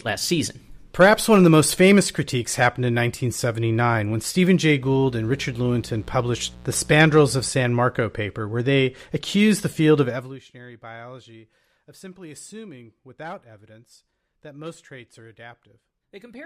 last season. Perhaps one of the most famous critiques happened in 1979 when Stephen Jay Gould and Richard Lewontin published the Spandrels of San Marco paper, where they accused the field of evolutionary biology of simply assuming, without evidence, that most traits are adaptive. They compared